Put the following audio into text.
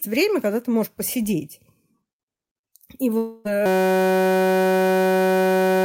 время, когда ты можешь посидеть. И э,